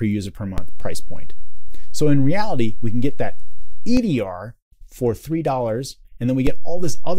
user per month price point. So in reality, we can get that EDR for $3 and then we get all this other